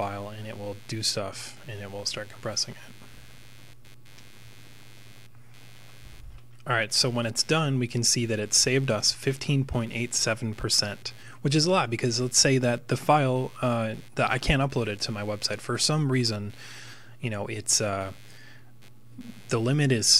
file and it will do stuff and it will start compressing it. All right, so when it's done, we can see that it saved us 15.87%, which is a lot because let's say that the file uh, that I can't upload it to my website for some reason, you know, it's uh, the limit is